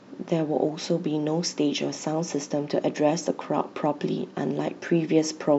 there will also be no stage or sound system to address the crowd properly unlike previous